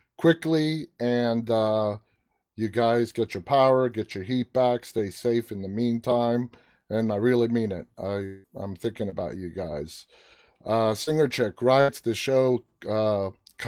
quickly, and uh, you guys get your power, get your heat back, stay safe in the meantime. And I really mean it. I, I'm thinking about you guys. Uh, Singer Chick writes The show uh,